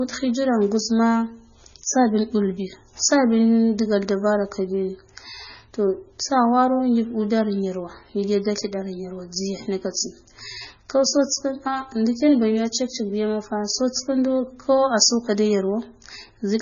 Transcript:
khijira gwuzma tsa biya dulbi tsabin digalka da vara biya toh tsaghwara agid uda yarwa ngik ya dal thidir rayarwa jziye nika tsine ko so tsikin ah ndiken ba biya check chek biyama ta bo tsicindo asoka da yarwo zil